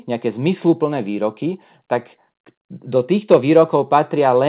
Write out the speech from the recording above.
nejaké zmysluplné výroky, tak do týchto výrokov patria len